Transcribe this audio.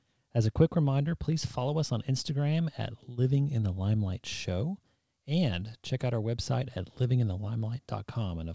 As a quick reminder, please follow us on Instagram at Living in the Limelight Show and check out our website at livinginthelimelight.com. And